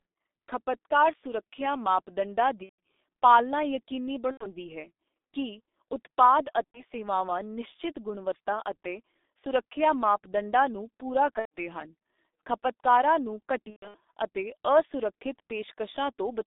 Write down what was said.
ਖਪਤਕਾਰ ਸੁਰੱਖਿਆ ਮਾਪਦੰਡਾਂ ਦੀ ਪਾਲਨਾ ਯਕੀਨੀ ਬਣਾਉਂਦੀ ਹੈ ਕਿ ਉਤਪਾਦ ਅਤੇ ਸੇਵਾਵਾਂ ਨਿਸ਼ਚਿਤ ਗੁਣਵੱਤਾ ਅਤੇ ਸੁਰੱਖਿਆ ਮਾਪਦੰਡਾਂ ਨੂੰ ਪੂਰਾ ਕਰਦੇ ਹਨ, ਖਪਤਕਾਰਾਂ ਨੂੰ ਘਟੀਆ ਅਤੇ ਅਸੁਰੱਖਿਅਤ ਪੇਸ਼ਕਸ਼ਾਂ ਤੋਂ